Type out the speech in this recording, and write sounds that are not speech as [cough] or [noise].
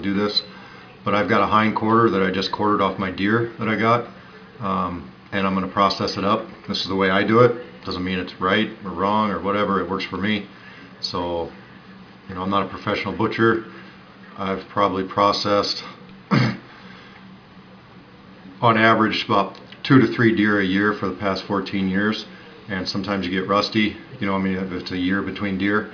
do this. But I've got a hind quarter that I just quartered off my deer that I got. Um, and I'm going to process it up. This is the way I do it. Doesn't mean it's right or wrong or whatever. It works for me. So, you know, I'm not a professional butcher. I've probably processed [clears throat] on average about two to three deer a year for the past 14 years. And sometimes you get rusty you know, I mean, if it's a year between deer.